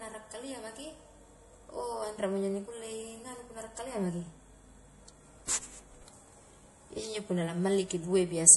na akrak kalia maki, ou anre mo injo nikullei nganu punna akrak kalia maki, iyaji injo punna la malliki bue